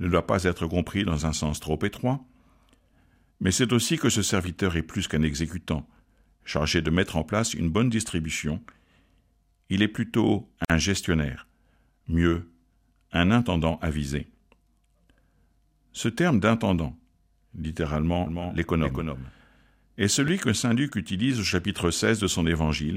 ne doit pas être compris dans un sens trop étroit, mais c'est aussi que ce serviteur est plus qu'un exécutant, chargé de mettre en place une bonne distribution. Il est plutôt un gestionnaire, mieux, un intendant avisé. Ce terme d'intendant, littéralement l'économe, est celui que Saint Luc utilise au chapitre 16 de son évangile